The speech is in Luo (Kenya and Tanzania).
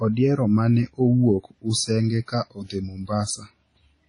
Odiero mane owuok Usenge ka odhi Mombasa